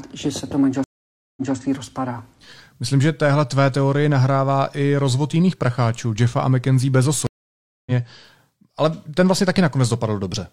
že se to manželství rozpadá. Myslím, že téhle tvé teorie nahrává i rozvod jiných pracháčů, Jeffa a McKenzie Bezosových. vlastně, ale ten vlastně taky nakonec dopadl dobře